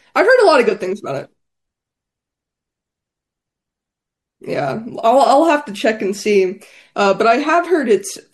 I've heard a lot of good things about it. Yeah. I'll I'll have to check and see. Uh, but I have heard it's